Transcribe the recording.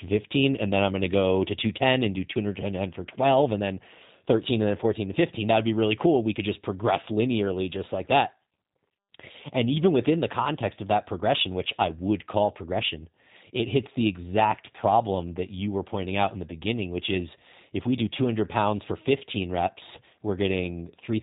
for 15. And then I'm going to go to 210 and do 210 for 12 and then 13 and then 14 and 15. That would be really cool. We could just progress linearly just like that. And even within the context of that progression, which I would call progression, it hits the exact problem that you were pointing out in the beginning, which is if we do 200 pounds for 15 reps, we're getting